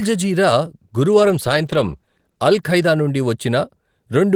Jazeera గురువారం సాయంత్రం Al Qaeda నుండి వచ్చిన రెండు